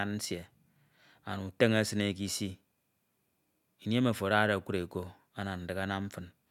eti anduteñe esinee k'isi ini emi ofo adade okud ke, ana ndik Anam fin.